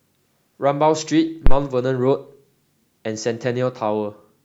Rambau Street Mount Vernon Road and Centennial Tower